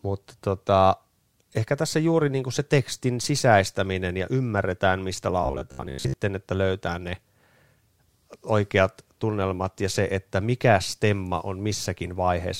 mutta tota, ehkä tässä juuri niin kuin se tekstin sisäistäminen ja ymmärretään, mistä lauletaan ja sitten, että löytää ne oikeat tunnelmat ja se, että mikä stemma on missäkin vaiheessa